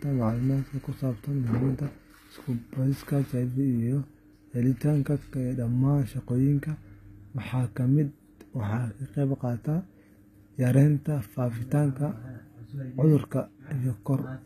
macluumaadka ku saabsan muhiimadda iska baarista HIVga iyo helidda taageerada. Dhamaan shaqooyinkaas waxay ka qeyb qaataan yareynta faafitaanka cudurka iyo kor